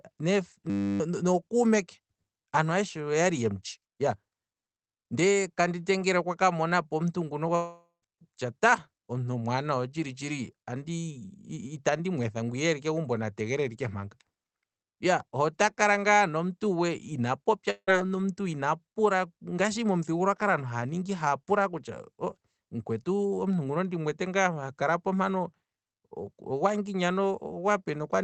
nookuume ke, aantu ayeshe oyali yemutshi, iyaa, ndee kandi tengela okwa kamonapo omuntu nguno okwa kutya taa, omuntu omwaanawa otshili tshili, itandi mweetha, ngwiya eli kegumbo na tegelele ike manga, iyaa, he ota kala ngaa nomuntu gwe, ina popya, kegumbo ina pula, ngaashi momuthigululwa kalo aantu haya pula, kutya omuntu nguno ndi wete ngaa hakala mpano ogwa ngiini ano, ogwaa peni. okwa